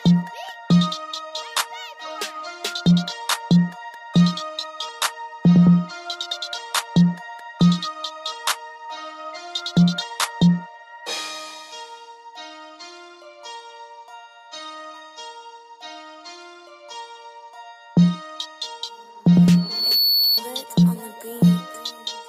Father.